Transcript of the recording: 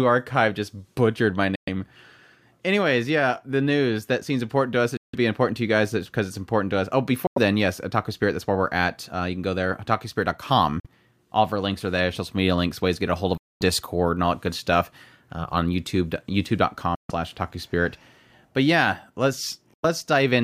Archive just butchered my name anyways, yeah, the news that seems important to us. It be important to you guys because it's important to us. Oh, before then, yes, Otaku Spirit. That's where we're at. Uh, you can go there, otakuspirit.com. All of our links are there. Social media links, ways to get a hold of Discord, and all that good stuff uh, on YouTube, youtube.com slash Otaku Spirit. But yeah, let's let's dive